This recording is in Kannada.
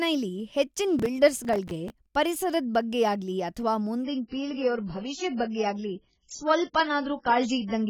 ಚೆನ್ನೈಲಿ ಹೆಚ್ಚಿನ್ ಬಿಲ್ಡರ್ಗಳ್ಗೆ ಪರಿಸರದ್ ಬಗ್ಗೆಯಾಗ್ಲಿ ಅಥ್ವಾ ಮುಂದಿನ್ ಪೀಳ್ಗೆಯೋರ್ ಭವಿಷ್ಯದ್ ಬಗ್ಗೆಯಾಗ್ಲಿ ಸ್ವಲ್ಪನಾದ್ರೂ ಕಾಳ್ಜಿ ಇದ್ದಂಗಿಲ್ಲ.